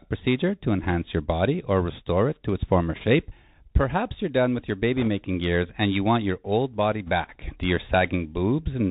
procedure to enhance your body or restore it to its former shape? Perhaps you're done with your baby making years and you want your old body back. Do your sagging boobs and